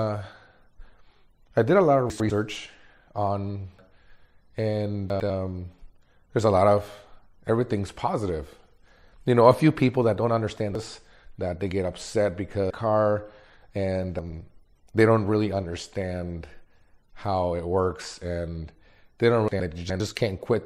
I did a lot of research on and um, there's a lot of everything's positive. You know, a few people that don't understand process that they get upset because car and um, they don't really understand how it works and they don't understand that you just can't quit